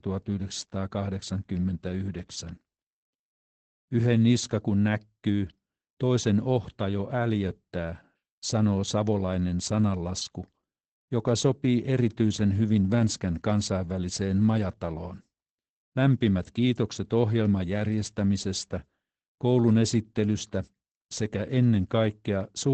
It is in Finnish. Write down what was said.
1989. Yhden niska kun näkkyy, toisen ohta jo äljöttää, sanoo savolainen sananlasku – joka sopii erityisen hyvin Vänskän kansainväliseen majataloon. Lämpimät kiitokset ohjelman järjestämisestä, koulun esittelystä sekä ennen kaikkea